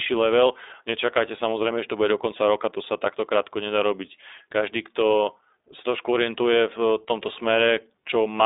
vyšší level, nečakajte samozrejme, že to bude do konca roka, to sa takto krátko nedá robiť. Každý, kto sa trošku orientuje v tomto smere, čo má